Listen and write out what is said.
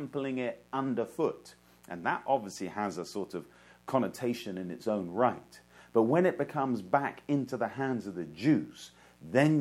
it underfoot, and that obviously has a sort of connotation in its own right. But when it becomes back into the hands of the Jews, then